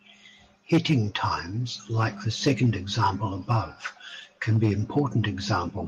Hitting times like the second example above can be important examples